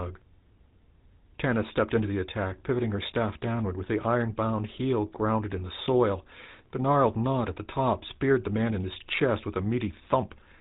hug. Tanyth stepped into the attack, pivoting her staff downward with the iron bound heel grounded in the soil. The gnarled knot at the top speared the man in his chest with a meaty thump,